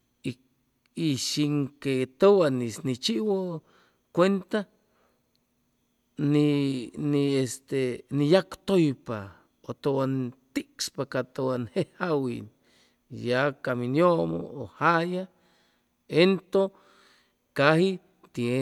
Y shin que tʉwan'is ni chiwʉ cuenta ni ni yagtʉypa tʉwan tikspa ca tʉwan jej awin ya ca min yʉmʉ, jalla, entʉ caji tiene